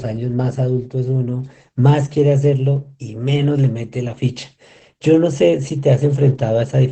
años, más adulto es uno, más quiere hacerlo y menos le mete la ficha. Yo no sé si te has enfrentado a esa